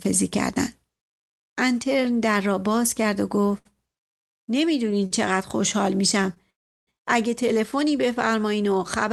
کردند. انترن در را باز کرد و گفت نمیدونین چقدر خوشحال میشم اگه تلفنی بفرمایین و خبری